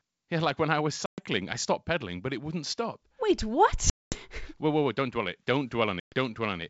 Yeah, like when I was cycling, I stopped pedaling, but it wouldn't stop. Wait, what? whoa, whoa, whoa! Don't dwell it. Don't dwell on Don't dwell on it.